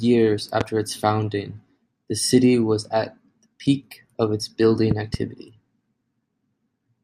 years after its founding, the city was at the peak of its building activity.